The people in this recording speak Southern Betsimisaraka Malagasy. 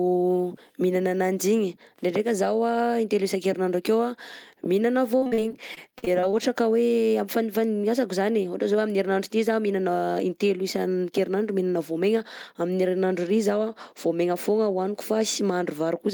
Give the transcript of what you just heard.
miinana ananjy igny, ndrendreka zaho an in-telo isan-kerinandro akeo a miinana vaomegna ,de raha ohatra ka hoe ampifandimbindimbiasako zany e, ohatra zao amin'ny herinandro ty zaho a miinana in-telo isan-kerinandro miinana vaomegna, de amin'ny herinandro rÿ zaho an vaomegna fogna hoaniko fa tsy mahandro vary koza